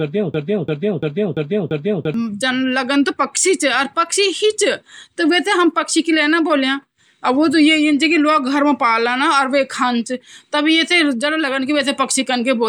ज्वो द्वी ब्लेंडू की मदत से काम